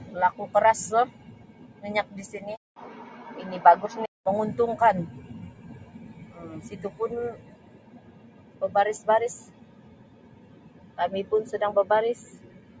laku keras loh minyak di sini ini bagus nih menguntungkan hmm, situ pun berbaris-baris kami pun sedang berbaris